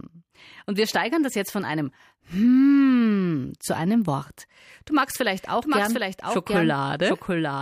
Und wir steigern das jetzt von einem hmm zu einem Wort. Du magst vielleicht auch gern Schokolade.